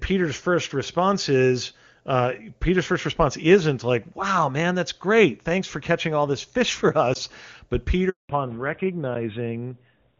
Peter's first response is, uh, Peter's first response isn't like, wow, man, that's great. Thanks for catching all this fish for us. But Peter, upon recognizing